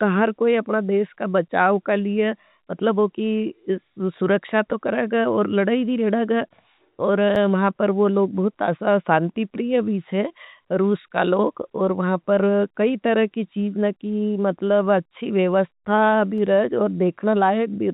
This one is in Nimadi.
तहर कोई अपना देश का बचाव का लिये मतलब वो की सुरक्षा तो करग और लड़ाई भी रिड़ग और महाँ पर वो लोग बहुत सांती प्रिय भी छें। रूस का लोग और महाँ पर कई तरह की चीज़ नकी, मतलब अच्छी वेवस्ता भी रज, और देखना लाइक भी